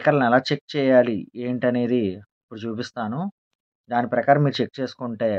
స్పీకర్లను ఎలా చెక్ చేయాలి ఏంటనేది ఇప్పుడు చూపిస్తాను దాని ప్రకారం మీరు చెక్ చేసుకుంటే